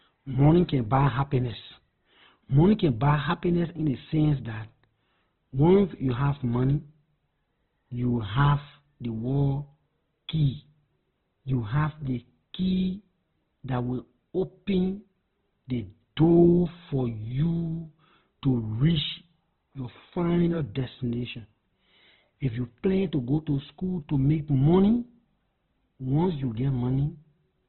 Money can buy happiness money can buy happiness in ley sense dah once you have money you have ley world key you have ley key dah will open ley door for you to reach yor final destination if you plan to go to school to make money once you geh money